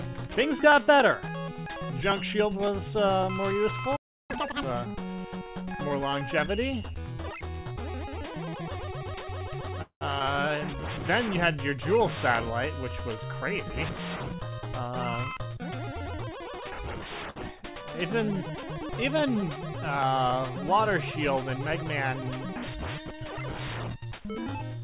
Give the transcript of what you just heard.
Things got better. Junk shield was uh, more useful because it had a uh, more longevity. Uh, then you had your jewel satellite, which was crazy. Even, even uh, Water Shield and Megman.